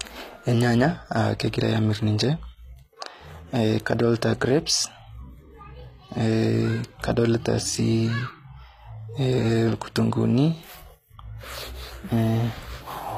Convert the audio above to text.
lnyanya kegirai amir ninche eh kadolita grapes eh kadolita sii eh lkutunguni hh